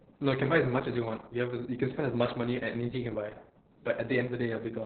no can buy as much as you want ya you can spend as much money at anything you can buy but at the end of the day it'll be